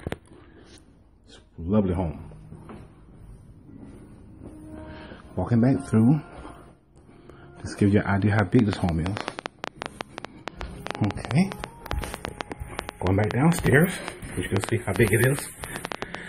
Lovely home. Walking back through just give you an idea how big this home is. Okay. Going back downstairs, you can see how big it is.